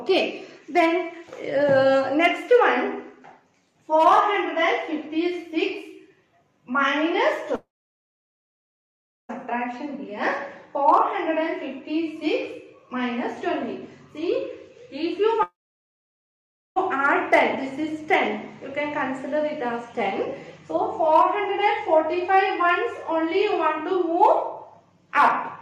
Okay. Then uh, next one 456 minus subtraction here. 456 minus 20. See, if you add 10. This is 10. You can consider it as 10. So, 445 ones only you want to move up.